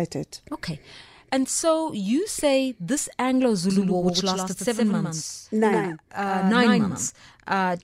excited. Okay. And so you say this Anglo Zulu war, which lasted seven months, nine, uh, uh, nine months, uh,